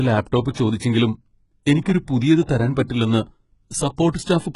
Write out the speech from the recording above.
ലാപ് top ചോദിച്ചെങ്കിലും എനിക്ക് ഒരു പുതിയത് തരാൻ പറ്റില്ലെന്ന് സപ്പോട്ട് സ്റ്റാഫ്